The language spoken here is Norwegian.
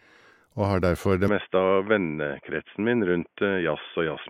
Og har derfor det meste av vennekretsen min rundt jazz og